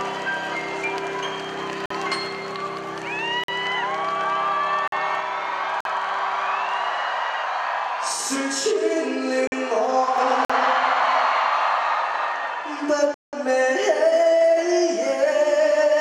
说穿了我。but me.